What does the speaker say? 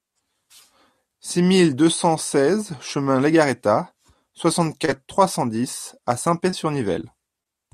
six mille deux cent seize chemin Legarreta, soixante-quatre, trois cent dix à Saint-Pée-sur-Nivelle